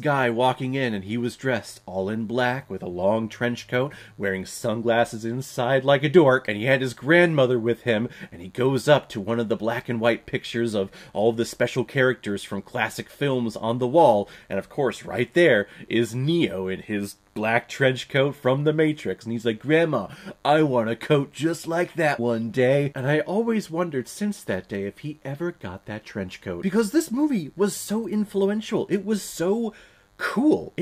guy walking in and he was dressed all in black with a long trench coat, wearing sunglasses inside like a dork, and he had his grandmother with him, and he goes up to one of the black and white pictures of all the special characters from classic films on the wall, and of course right there is Neo in his black trench coat from The Matrix, and he's like, Grandma, I want a coat just like that one day. And I always wondered since that day if he ever got that trench coat. Because this movie was so influential, it was so cool,